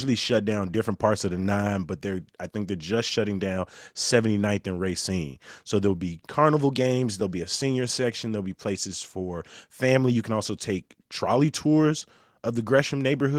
shut down different parts of the nine, but they're I think they're just shutting down 79th and Racine. So there'll be carnival games, there'll be a senior section, there'll be places for family. You can also take trolley tours of the Gresham neighborhood.